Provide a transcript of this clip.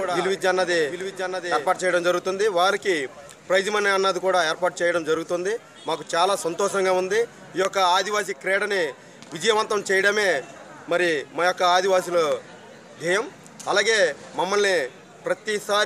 కూడా విద్య అన్నది ఏర్పాటు చేయడం జరుగుతుంది వారికి ప్రైజ్ మనీ అన్నది కూడా ఏర్పాటు చేయడం జరుగుతుంది మాకు చాలా సంతోషంగా ఉంది ఈ యొక్క ఆదివాసీ క్రీడని విజయవంతం చేయడమే మరి మా యొక్క ఆదివాసుల ధ్యేయం అలాగే మమ్మల్ని ప్రతిసారి